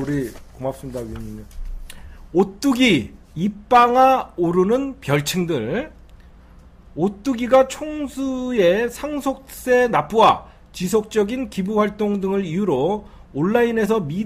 우리 고맙습니다, 위원님. 오뚜기, 입방아 오르는 별칭들. 오뚜기가 총수의 상속세 납부와 지속적인 기부 활동 등을 이유로 온라인에서